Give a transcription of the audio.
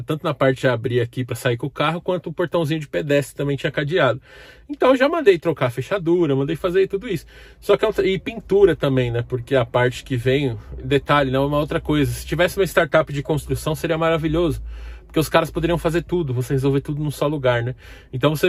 tanto na parte de abrir aqui para sair com o carro, quanto o portãozinho de pedestre também tinha cadeado. Então eu já mandei trocar a fechadura, mandei fazer tudo isso. Só que é e pintura também, né? Porque a parte que vem, detalhe, não é uma outra coisa. Se tivesse uma startup de construção, seria maravilhoso porque os caras poderiam fazer tudo, você resolver tudo num só lugar, né? Então você